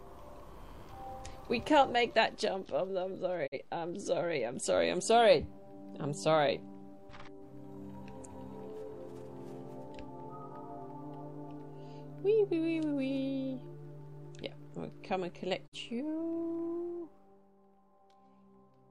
can't make that jump. I'm, I'm sorry. I'm sorry. I'm sorry. I'm sorry. I'm sorry. Wee wee wee wee wee. Yeah, we'll come and collect you.